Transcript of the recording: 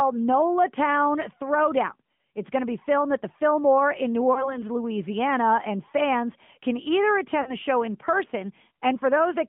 NOLA Town Throwdown. It's going to be filmed at the Fillmore in New Orleans, Louisiana, and fans can either attend the show in person, and for those that